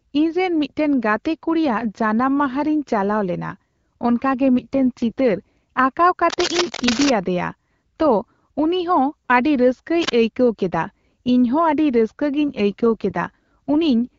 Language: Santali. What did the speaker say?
ᱤᱧᱨᱮᱱ ᱢᱤᱫᱴᱮᱱ ᱜᱟᱛᱮ ᱠᱩᱲᱤᱭᱟᱜ ᱡᱟᱱᱟᱢ ᱢᱟᱦᱟ ᱨᱮᱧ ᱪᱟᱞᱟᱣ ᱞᱮᱱᱟ, ᱚᱱᱠᱟᱜᱮ ᱢᱤᱫᱴᱮᱱ ᱪᱤᱛᱟᱹᱨ ᱟᱸᱠᱟᱣ ᱠᱟᱛᱮᱜ ᱤᱧ ᱤᱫᱤ ᱟᱫᱮᱭᱟ ᱛᱚ ᱩᱱᱤᱦᱚᱸ ᱟᱹᱰᱤ ᱨᱟᱹᱥᱠᱟᱹᱭ ᱟᱹᱭᱠᱟᱹᱣ ᱠᱮᱫᱟ, ᱤᱧᱦᱚ ᱟᱹᱰᱤ ᱨᱟᱹᱥᱠᱟᱹ ᱜᱤᱧ ᱟᱹᱭᱠᱟᱹᱣ ᱠᱮᱫᱟ ᱩᱱᱤᱧ